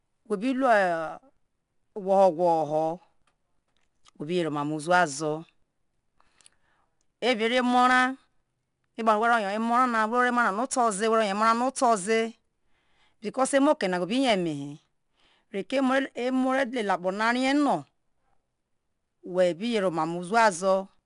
webi luo gwoho gwoho we be yeri omamo uzuazo eva eria emo ra evao